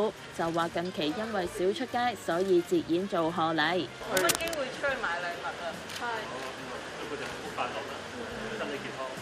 就话近期因为少出街，所以自演做贺礼。冇乜机会出去买礼物啊，系，不过就好快乐啦。